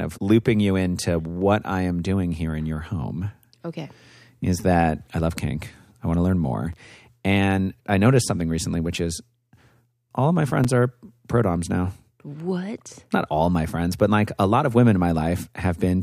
of looping you into what I am doing here in your home. Okay. Is that I love kink. I want to learn more. And I noticed something recently, which is all of my friends are prodoms now. What? Not all my friends, but like a lot of women in my life have been